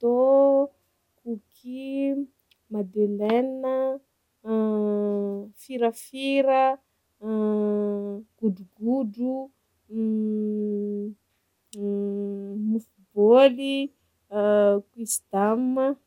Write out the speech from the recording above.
gatô, cookie, madeleine, firafira, godrogodro, mofo bôly, cuisse dame,